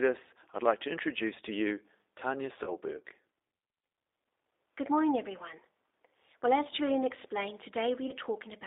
this, I'd like to introduce to you Tanya Solberg. Good morning, everyone. Well, as Julian explained, today we talking